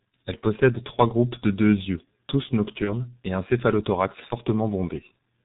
Elles possèdent trois groupes de deux yeux, tous nocturnes, et un céphalothorax fortement bombé.